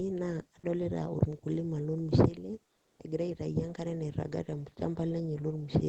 naa kadolita olmukulima lormushele egira aitayu enkare naitaga tolchampa lenye, lormushele,